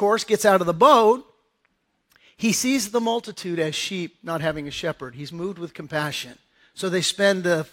course, gets out of the boat he sees the multitude as sheep not having a shepherd. He's moved with compassion. So they spend the